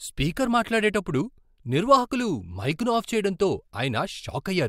Speaker మాట్లాడేటప్పుడు నిర్వాహకులు మైకును ఆఫ్ చేయడంతో ఆయన షాకయ్యారు.